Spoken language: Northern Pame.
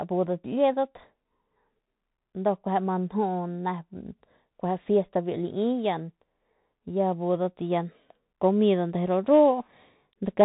liedat du kueje ma nju y ya abudat comida